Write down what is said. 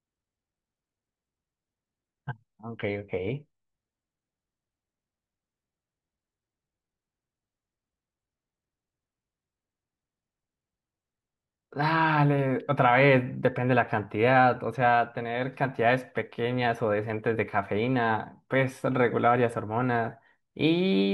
Ok, ok. Dale, otra vez, depende de la cantidad. O sea, tener cantidades pequeñas o decentes de cafeína, pues regula varias hormonas y